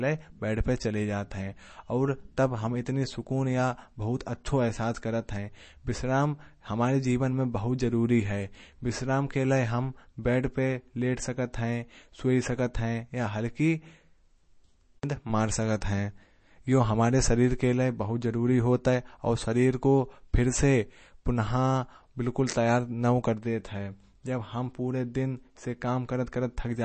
लिए बेड पर चले जाते हैं। और तब हम इतने सुकून या बहुत अच्छे एहसास करते हैं। विश्राम हमारे जीवन में बहुत जरूरी है। विश्राम के लिए हम बेड पर लेट सकते हैं। सो सकते हैं या हल्का मजाक कर सकते हैं। जो हमारे शरीर के लिए बहुत जरूरी होता है। और शरीर को फिर से पुनः बिल्कुल तैयार कर देता है। जब हम पूरे दिन से काम करते करते थक